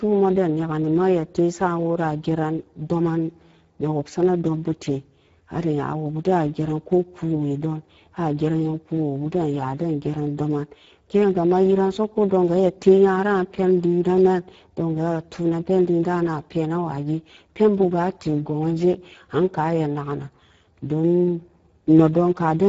su'umo den nekeni ma e ne tesan woo ra jeran donan ne wobsana don bu te a re nyawobu a jeron ko kuuwedon a jeren yam ku'u woo bu den nyaden jeren domin ge gaa ma yiren so ko donga e ma tenyara penleren nen dong a too nen penlere daa a pene waa gan penbugate gua je an ka ma nakenan don nedon ka den